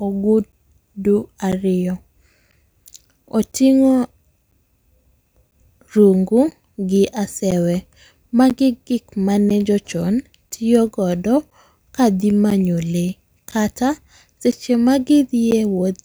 ogudu ariyo. Otingo rungu gi asewe. Magi gik mane jo chon tiyo go ka dhi manyo lee kata seche ma gi dhie wuoth,